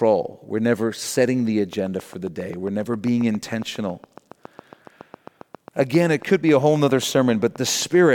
control, we're never setting the agenda for the day, we're never being intentional. Again, it could be a whole nother sermon, but the Spirit,